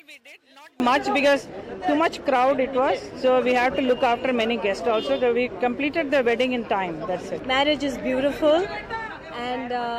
we did not much because too much crowd it was so we have to look after many guest also we completed the wedding in time that's it marriage is beautiful and uh,